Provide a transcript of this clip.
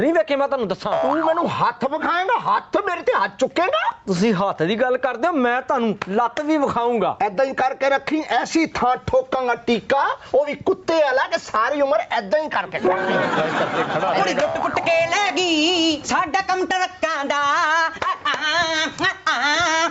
ਨਹੀਂ ਵੇਖੇ ਮੈਂ ਤੁਹਾਨੂੰ ਦੱਸਾਂ ਤੂੰ ਮੈਨੂੰ ਹੱਥ ਵਿਖਾਏਗਾ ਹੱਥ ਮੇਰੇ ਤੇ ਹੱਥ ਚੁੱਕੇਗਾ ਤੁਸੀਂ ਹੱਥ ਦੀ ਗੱਲ ਕਰਦੇ ਹੋ ਮੈਂ ਤੁਹਾਨੂੰ ਲੱਤ ਵੀ ਵਿਖਾਉਂਗਾ ਐਦਾਂ ਹੀ ਕਰਕੇ ਰੱਖੀ ਐਸੀ ਥਾਂ ਠੋਕਾਂਗਾ ਟੀਕਾ ਉਹ ਵੀ ਕੁੱਤੇ ਵਾਲਾ ਕਿ ਸਾਰੀ ਉਮਰ ਐਦਾਂ ਹੀ ਕਰਕੇ ਖੜਾ ਕੁੜੀ ਗੁੱਟ ਗੁੱਟ ਕੇ ਲੈ ਗਈ ਸਾਡਾ ਕੰਮ ਟਰੱਕਾਂ ਦਾ